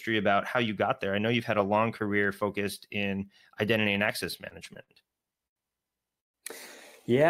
about how you got there? I know you've had a long career focused in identity and access management. Yeah,